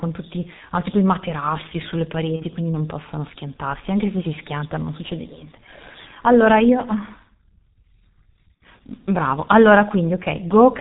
con tutti... Hanno tipo i materassi sulle pareti, quindi non possono schiantarsi. Anche se si schiantano non succede niente. Allora io... Bravo. Allora quindi, okay,